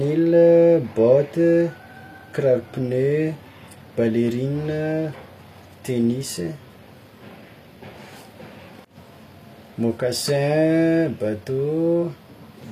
kiranila, botte, kiraro pneu, ballerine, tennis, moccassin, bateau.